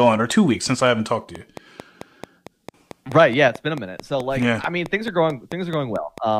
going, or two weeks since I haven't talked to you? Right. Yeah, it's been a minute. So like, yeah. I mean, things are going things are going well. Um,